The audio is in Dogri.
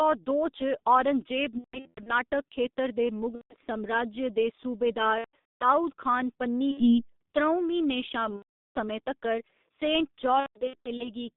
दो च औरंगजेब ने कर्नाटक खेतर दे मुगल समराज्य दे सूबेदार दाऊद खान पन्नी त्र'ऊं म्हीनें शा समें तक्कर सेंट जार्ज दे किले गी